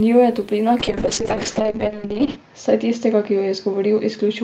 njiju je toplina, ki je v besedah stai bene ni, saj tistega, ki ju je izgovoril,